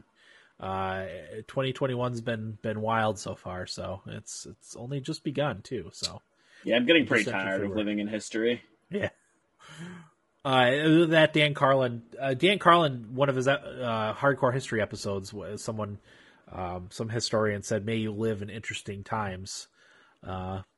2021's mm-hmm. uh, been been wild so far, so it's it's only just begun too. So yeah, I'm getting pretty tired of living in history. Yeah. Uh, that Dan Carlin, uh, Dan Carlin, one of his uh, hardcore history episodes, someone, um, some historian said, "May you live in interesting times." Uh,